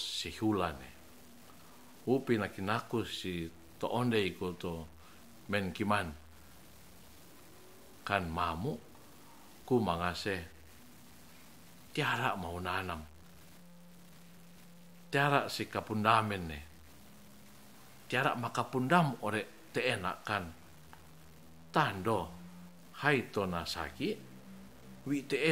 hulanne hu pina kinakus si to ondei ko to men kiman kan mamu ku mangase tiara monanam tiara sikapundam mene tiara makapundam ore te'e na kan tando haitona saki wi te'e